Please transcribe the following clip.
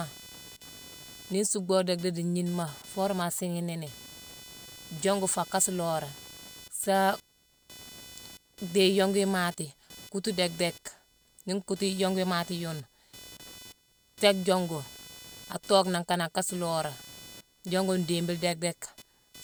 Nii nsuuckbo déck-déck dii ngniinema foo worama asiighi nini, jongu fo ak kaasulora, saa dhéye iyongu imaati kuutu déck- déck. Nii nkuutu iyongu imaati yune, ta jongu a tookh nangh kanane, a kaasulora, jongu ndiibile déck- déck,